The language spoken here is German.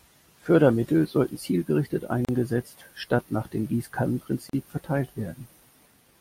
Fördermittel sollten zielgerichtet eingesetzt statt nach dem Gießkannen-Prinzip verteilt werden.